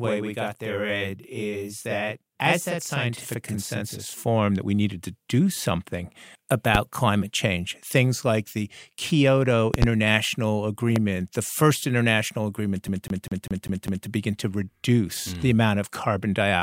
way we got there, Ed, is that as that scientific consensus formed that we needed to do something about climate change, things like the Kyoto International Agreement, the first international agreement to begin to reduce mm. the amount of carbon